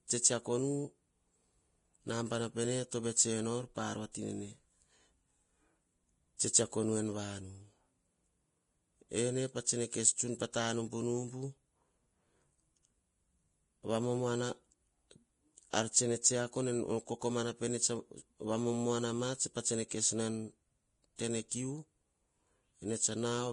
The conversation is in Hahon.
tsetsaronu ene patse ne tsun tanubunubu vamomoana ar tse tsiako kokomana pene tsa vamomoana patse ne nao en tene